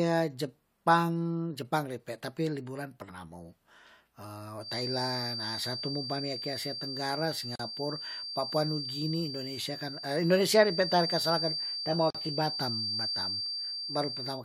jepang, jepang ri pe' tapi liburan pernah mou thailand, satu mubarea ke asia tenggara singapur, papua nugini. indonesia kan indonesia ripeta kasalakan ka mauki batam, batam baru pertama